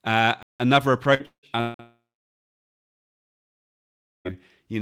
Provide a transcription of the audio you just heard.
Uh, another approach, as you